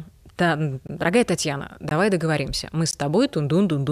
дорогая Татьяна, давай договоримся, мы с тобой тун-дун-дун-дун-дун-дун.